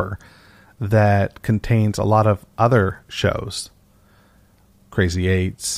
that contains a lot of other shows Crazy Eights,